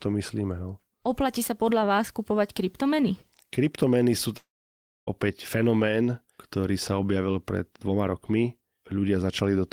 to myslíme. No. Oplatí sa podľa vás kupovať kryptomeny? Kryptomeny sú opäť fenomén, ktorý sa objavil pred dvoma rokmi. Ľudia začali do